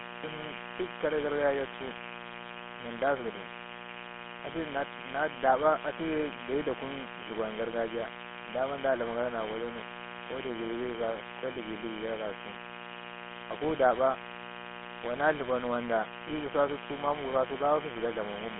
kun duk kare gargajiya tuku nən da zəgi du. Na dabə atu ye gayi da kun dləgwan gargajiya daman nda dlama gara na gwadanu ko ligi- ligi gara ka suteku. Aku daɗa wana dləgwan wanda mamau i gususku kasau akshi zəgu dlamau ngum